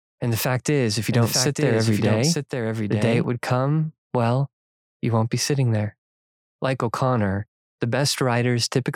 And the fact is, if you don't sit there every day, the day it would come, well, you won't be sitting there. Like O'Connor, the best writers typically